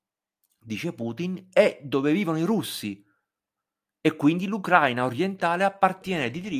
dice Putin, è dove vivono i russi e quindi l'Ucraina orientale appartiene di